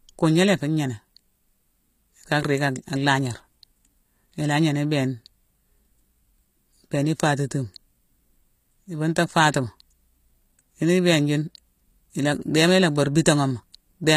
Kugna la ifu gnéné, ka rike ka lhagnarma. Ila gnéné ibééna, ibééni ifatitma. I bunta faatimo, yuni ibééne june, ila, dhééma la bur bitaghume ma,